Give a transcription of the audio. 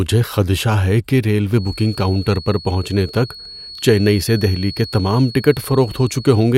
خدشہ ہے کہ ریلوے بکنگ کاؤنٹر پر پہنچنے تک چنئی سے دہلی کے تمام ٹکٹ فروخت ہو چکے ہوں گے۔